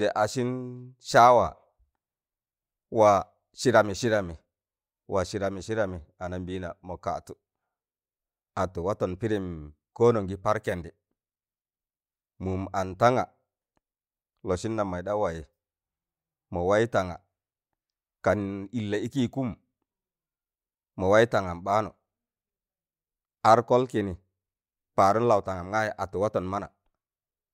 asịn saawa wa sịdamị sịdamị wa sịdamị sịdamị anambịịna mọ kaatụ atụ watọn pịdịm ko non gi kẹndị mụm an tanga losịn nam mọị, da wayị mọ waị tanga kan ịlla ịkị kụm mọ waị tangam baanụ ar kọl kịnị paarụn laụ tangam gayị atụ watọn mana,